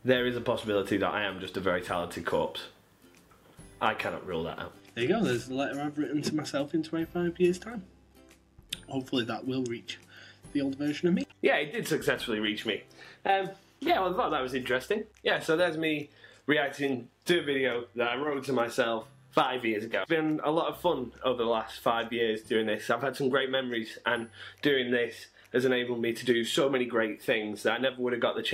There is a possibility that I am just a very talented corpse. I cannot rule that out. There you go, there's the letter I've written to myself in 25 years' time. Hopefully that will reach the old version of me. Yeah, it did successfully reach me. Um, yeah, well, I thought that was interesting. Yeah, so there's me reacting to a video that I wrote to myself five years ago. It's been a lot of fun over the last five years doing this. I've had some great memories and doing this has enabled me to do so many great things that I never would have got the